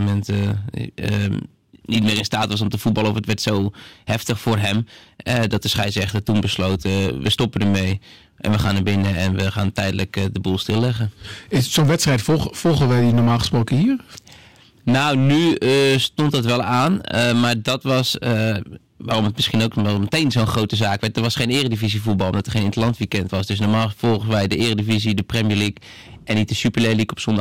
moment niet meer in staat was om te voetballen. Of het werd zo heftig voor hem. dat de scheidsrechter toen besloten we stoppen ermee. En we gaan naar binnen en we gaan tijdelijk eh, de boel stilleggen. Is zo'n wedstrijd, volgen wij die normaal gesproken hier? Nou, nu eh, stond dat wel aan. Eh, maar dat was waarom het misschien ook meteen zo'n grote zaak werd. Er was geen eredivisie voetbal, omdat er geen weekend was. Dus normaal volgen wij de eredivisie, de Premier League en niet de Super League op